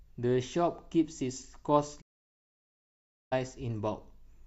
the shop keeps its costs supplies in bulk